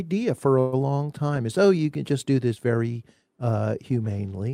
idea for a long time is, oh, you can just do this very uh, humanely.